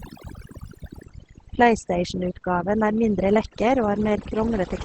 Playstationutgaven er mindre lekker og har mer kronglete